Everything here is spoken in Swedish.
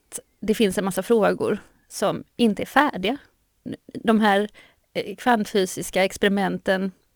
det finns en massa frågor som inte är färdiga. De här eh, kvantfysiska experimenten